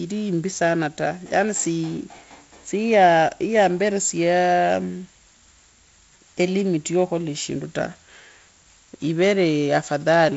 ilii imbisana ta yaani siri yayamberesia aah elimit ya khukhola shinale ta yii vere afadhli